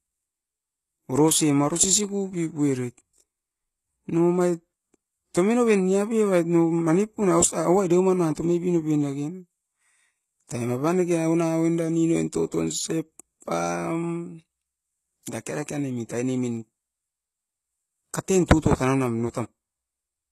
Orose ma oro sisipuevait, no omait tovoven niapun tam. O auai deuman era tome piopen no na, ona nin ooin sepam, dake rake anemit aine